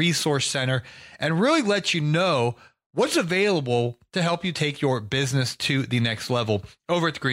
Resource Center and really let you know what's available to help you take your business to the next level over at